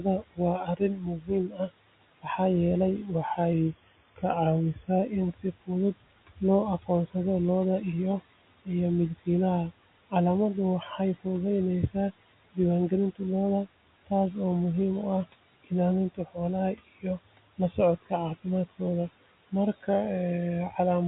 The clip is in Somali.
waa arrin muhiim ah maxaa yeelay waxay ka caawisaa in si fudud loo aqoonsado lo’da iyo milkiilayaasha. Calaamaddu waxay fududeysaa diiwaangelinta lo’da, taasoo muhiim u ah ilaalinta xoolaha iyo la socodka caafimaadkooda. Marka calaamaddu